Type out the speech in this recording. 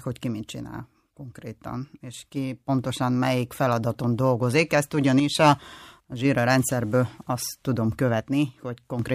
hogy ki mit csinál konkrétan, és ki pontosan melyik feladaton dolgozik. Ezt ugyanis a, a zsíra rendszerből azt tudom követni, hogy konkrétan